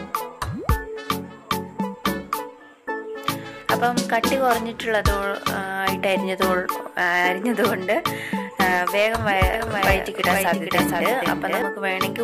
അപ്പം കട്ടി കുറഞ്ഞിട്ടുള്ളതോ ആയിട്ട് അരിഞ്ഞതോ അരിഞ്ഞതുകൊണ്ട് വേഗം വയറ്റി കിട്ടാൻ സാധ്യതയുണ്ട് അപ്പം നമുക്ക് വേണമെങ്കിൽ